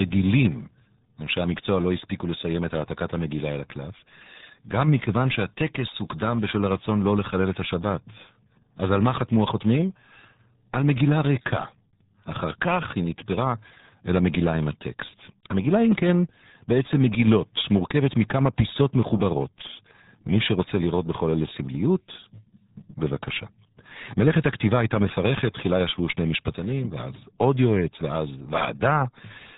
רגילים. אנשי המקצוע לא הספיקו לסיים את העתקת המגילה אל הקלף, גם מכיוון שהטקס הוקדם בשל הרצון לא לחלל את השבת. אז על מה חתמו החותמים? על מגילה ריקה. אחר כך היא נתפרה אל המגילה עם הטקסט. המגילה, אם כן, בעצם מגילות, מורכבת מכמה פיסות מחוברות. מי שרוצה לראות בכל אלה סמליות, בבקשה. מלאכת הכתיבה הייתה מפרכת, תחילה ישבו שני משפטנים, ואז עוד יועץ, ואז ועדה,